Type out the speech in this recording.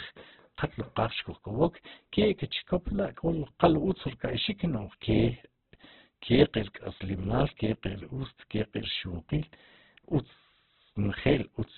qatlo qaaj xkuj k'ob'ook k'ek'ke chkop la' k'olo qa utz rka'ixik n'oj kee rk'aslimaal ke qe' uus ke qe rxwinqiil utz njeel utz